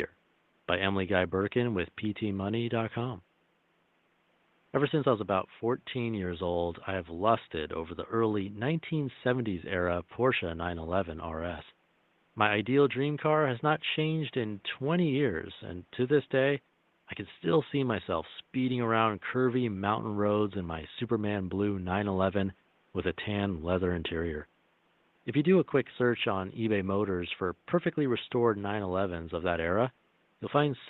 by Emily Guy Birken with ptmoney.com. Ever since I was about 14 years old, I have lusted over the early 1970s era Porsche 911 RS. My ideal dream car has not changed in 20 years, and to this day, I can still see myself speeding around curvy mountain roads in my Superman blue 911 with a tan leather interior. If you do a quick search on eBay Motors for perfectly restored 911s of that era, you'll find